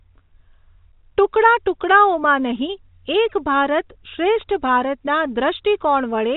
ટુકડા ટુકડાઓમાં નહીં, એક ભારત શ્રેષ્ઠ ભારતના દૃષ્ટિકોણ વડે